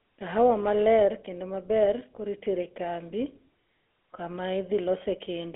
Kahawa maler kendo maber koro itere kambi kama idhi losee kendo.